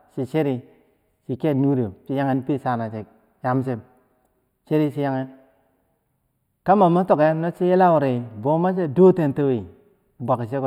cheri chin ker nure fiye chanag che yamche, chiri chi yaken kambo mitike noshi yilow ri bomasa dotenti wi buwak cheko